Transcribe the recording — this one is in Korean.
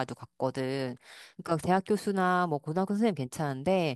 갔거든. 그러니까 대학 교수나 뭐 고등학교 선생님 괜찮은데